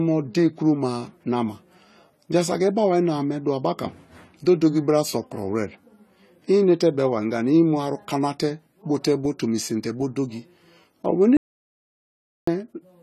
jumo dēi kuroma nama jasaki i baba namame dua bakam dokidoki bra so kurowere i inate̠ beba ingwa ye i mu aru kanate mu te mu tonu sin te bo doki oweni me